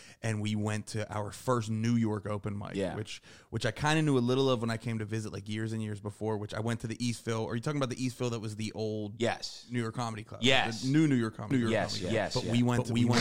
and we went to our first New York open mic, yeah. which which I kind of knew a little of when I came to visit like years and years before. Which I went to the Eastville. Are you talking about the Eastville that was the old yes New York Comedy Club? Yes, new New York Comedy Club. Yes, yeah. But we went to, we went